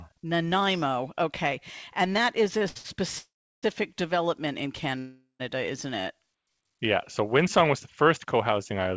nanaimo okay and that is a specific development in canada isn't it yeah so WindSong was the first co-housing i